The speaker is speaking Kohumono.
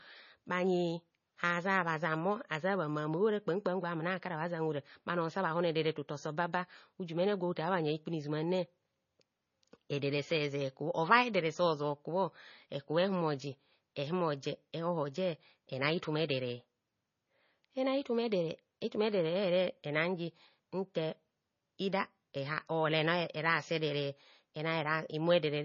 bhaai aza bhazamo aja bha mamoi bho ora kpam kpam gwa kara bhazan hora bhano sa bha hon edere tu tu tu oba ba ujumene gwo tar bhanyi ikpirizumane edere seje ku ova edere so jo kua eke humo ji, ehumoje ehohje mme na itum edere ena itum edere, if um edere ere nan ji nta ida (starmering) ena erasi edere imu edere